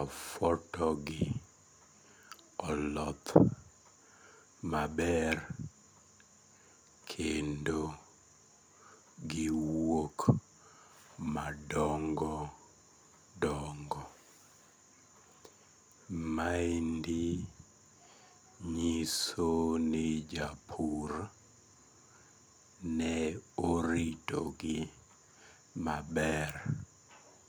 afuotogi oloth maber kendo giwuok madongo dongo, maendi nyiso ni japur ne oritogi maber